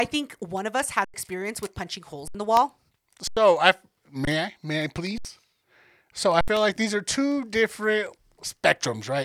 think one of us has experience with punching holes in the wall. So I may I may I please. So I feel like these are two different spectrums, right?